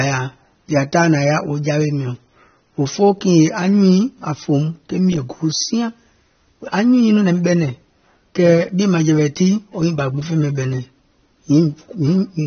Dayàa wo dìȧ taaȧ nȧŋ yaȧ wo jawè miɔ̀ŋ, òfoo kiìŋ yèe, anyùùŋ nyiiŋ ȧŋ fòùm ke mìè gòo siaŋ. Anyùùŋ nyiiŋ nɔŋ naim ɓɛnɛ̀ŋ, kɛɛ e ɓìèmàŋjɛ̀wɛ̀ tii wo nyùùŋ bȧ gbiŋ fè ɓɛìŋ ɓɛnɛ̀ŋ, hiŋ mìŋ